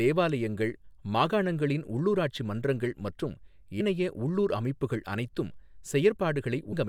தேவாலயங்கள், மாகாணங்களின் உள்ளூராட்சி மன்றங்கள் மற்றும் ஏனைய உள்ளூர் அமைப்புக்கள் அனைத்தும் செயற்பாடுகளை